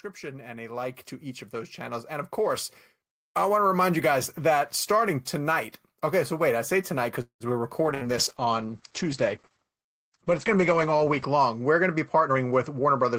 subscription and a like to each of those channels. And of course, I want to remind you guys that starting tonight, okay, so wait, I say tonight because we're recording this on Tuesday, but it's going to be going all week long. We're going to be partnering with Warner Brothers